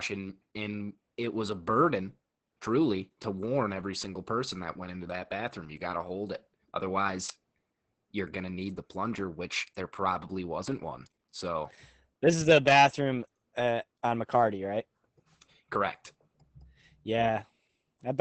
and and it was a burden, truly, to warn every single person that went into that bathroom. You got to hold it, otherwise, you're gonna need the plunger, which there probably wasn't one. So, this is the bathroom uh, on McCarty, right? Correct. Yeah, that